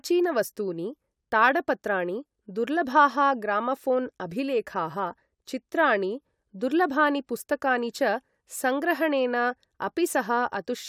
प्राचीनवस्तूनि, ताडपत्राणि, दुर्लभाः ग्रामोफोन् अभिलेखाः, चित्राणि, दुर्लभानि पुस्तकानि च सङ्ग्रहणेन अपि सः अतुष्यत्।